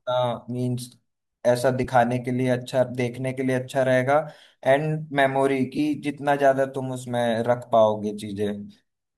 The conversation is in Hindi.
उतना मीन्स ऐसा दिखाने के लिए अच्छा देखने के लिए अच्छा रहेगा एंड मेमोरी की जितना ज्यादा तुम उसमें रख पाओगे चीजें